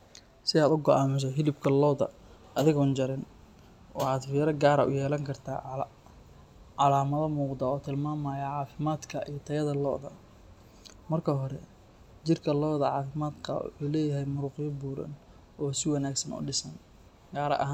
Si aad u go’aamiso hilibka lo’da adigoon jarin, waxaad fiiro gaar ah u yeelan kartaa calaamado muuqda oo tilmaamaya caafimaadka iyo tayada lo’da. Marka hore, jirka lo’da caafimaad qaba wuxuu leeyahay muruqyo buuran oo si wanaagsan u dhisan, gaar ahaan